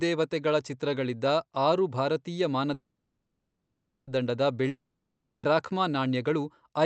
ದೇವತೆಗಳ ಚಿತ್ರಗಳಿದ್ದ ಆರು ಭಾರತೀಯ ಮಾನದಂಡದ ಬೆಳ್ಳಿಯ ಡ್ರಾಖ್ಮಾ ನಾಣ್ಯಗಳು